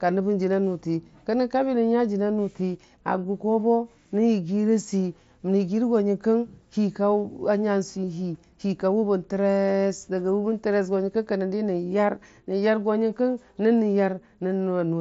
ka nəbən jəna nʊti, kənə kabi nən nya jəna nʊti a gʊ ko bou nən yəgira səi, nən yigi rə yo nyənkəng hika a nya swi hika wʊbən tʊres wʊchi wʊbən yo nyənkəng kənən dinən yar nən yar go nyənkəng, nən nən yar nən nʊwa